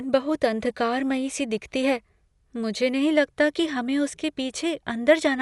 बहुत अंधकारमयी सी दिखती है। मुझे नहीं लगता कि हमें उसके पीछे अंदर जाना